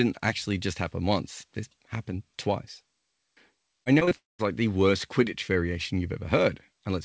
didn't actually just happen once, this happened twice. I know it like the worst Quidditch variation you've ever heard, and let's